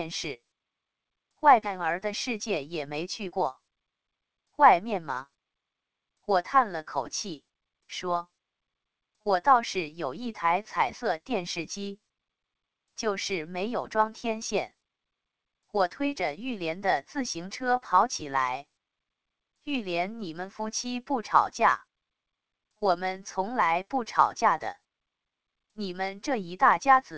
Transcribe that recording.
视，外边儿的世界也没去过。外面吗？”我叹了口气说。我倒是有一台彩色电视机，就是没有装天线。我推着玉莲的自行车跑起来。玉莲，你们夫妻不吵架？我们从来不吵架的。你们这一大家子